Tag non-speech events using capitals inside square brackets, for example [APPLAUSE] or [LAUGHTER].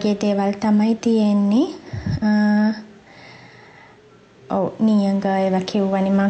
වගේ දේවල් තමයි තියෙන්නේ [HESITATION] ඔව් [HESITATION] නියඟ ඒවා කිව්වනේ මං.